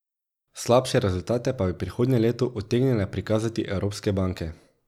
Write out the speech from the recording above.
Slabše rezultate pa bi prihodnje leto utegnile prikazati evropske banke.